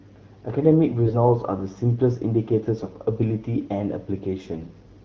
academic results are the simplest indicators of ability and application